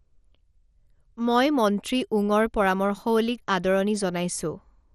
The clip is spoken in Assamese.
মই মন্ত্ৰী ওঙৰ পৰামৰ্শৱলীক আদৰণী জনাইছো।